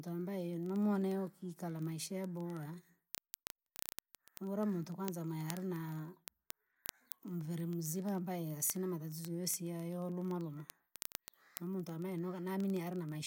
ambae numwone ukikala maisha yabowa, niyula muntu kwanza ma alina, muviri muzima ambaye asina matatizo yoyosi yayoluma luma. nimuntu ambae nuga naamini alinamaisha